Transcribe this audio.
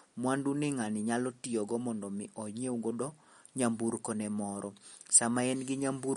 Mwanduni ng'ani nyalo tiyogo mondo omi onyiew godo nyamburkone moro. sama en gi nyamburkone